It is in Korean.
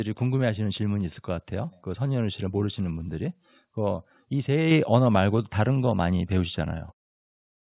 궁금해하시는 질문이 있을 것 같아요. 네. 그 선현우 씨를 모르시는 분들이 그이 세 언어 말고도 다른 거 많이 배우시잖아요. 네, 그렇죠? 계속